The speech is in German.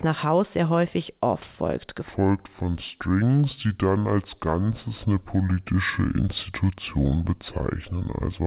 nach House sehr häufig Off folgt, gefolgt von Strings, die dann als Ganzes eine politische Institution bezeichnen, also House